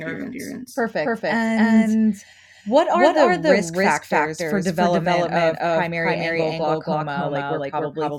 nerve appearance perfect and what are the risk factors for development of primary angle glaucoma like we're probably